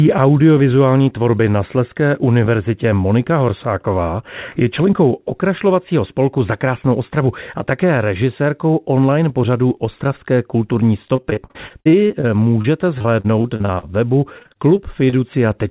audiovizuální tvorby na Sleské univerzitě Monika Horsáková je členkou okrašlovacího spolku za krásnou Ostravu a také režisérkou online pořadu Ostravské kulturní stopy. Ty eh, můžete zhlédnout na webu klubfiducia.cz.